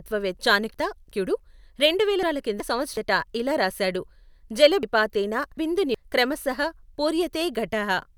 తత్త్వ వేత్త చాణక్యుడు రెండు వేల సంవత్సరాల కిందట ఇలా రాశాడు, జల బిందు నిపాతేన క్రమశః పూర్యతే ఘటః।